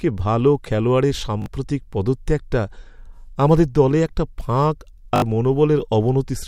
ভালো খেলায়াড়ের সাম্প্রতিক পদত্যাগটা আমাদের দলে একটা ফাঁক আর মনোবলের অবনতি